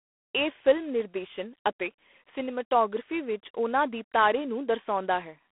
ਇਹ ਫ਼ਿਲਮ ਨਿਰਦੇ ਸ਼ਨ ਅਤੇ ਸਿਨੇਮੈਟੋਗ੍ਰਾਫੀ ਵਿੱਚ ਉਹਨਾਂ ਦੀ ਤਾਰੇ ਨੂੰ ਦਰਸਾਉਂਦਾ ਹੈ।